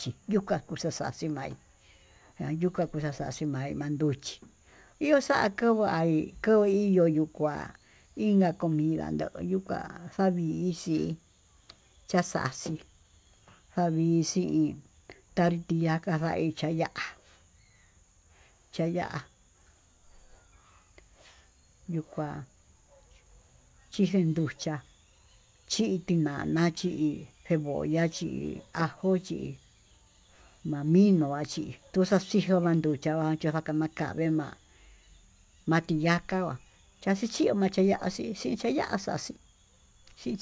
yika kuxa xa'a xaxi maí ña' yuka xaxhí ma'í naduchi iho xa'a kava'a va'í koi yoyuukua inka comida niuu yuu ka'á avixhí, chaxaxi kovixhi hí tortilla kada icha'a ya'á chaya yuu kuá chichen nduchiá chi tinana chí cebolla chí ajo yii nomino achí, tuxaxhixo manduchá yo'ó akuchamakave ma'á makiya kava'á chachi chiuu makayachí ichí chaya'a chaxi